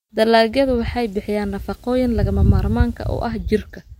Dalagyadu waxay bixiyaan nafaqooyinka lagama maarmaanka u ah jirka.